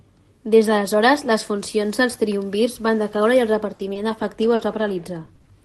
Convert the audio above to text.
Des d'aleshores, les funcions dels triumvirs van decaure i el repartiment efectiu es va paralitzar.